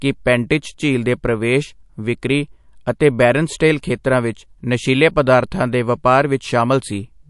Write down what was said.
ਕਿ ਪੈਂਟਿਚ ਝੀਲ ਦੇ ਪ੍ਰਵੇਸ਼, ਵਿਕਰੀ ਅਤੇ ਬੈਰਨਸਡੇਲ ਖੇਤਰਾਂ ਵਿੱਚ ਨਸ਼ੀਲੇ ਪਦਾਰਥਾਂ ਦੇ ਵਪਾਰ ਵਿੱਚ ਸ਼ਾਮਲ ਸੀ।